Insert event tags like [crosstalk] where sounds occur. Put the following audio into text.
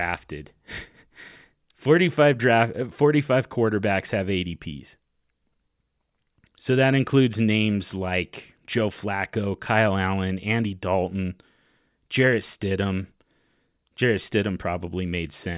drafted. [laughs] 45 draft 45 quarterbacks have ADPs. So that includes names like Joe Flacco, Kyle Allen, Andy Dalton, Jarrett Stidham. Jarrett Stidham probably made sense